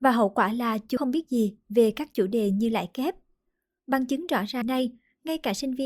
và hậu quả là chúng không biết gì về các chủ đề như lãi kép. Bằng chứng rõ ràng nay, ngay cả sinh viên